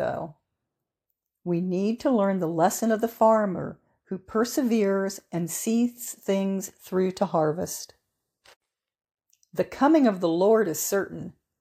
though. We need to learn the lesson of the farmer who perseveres and sees things through to harvest. The coming of the Lord is certain.